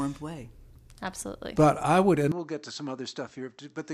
way. Absolutely. But I would, and we'll get to some other stuff here, but the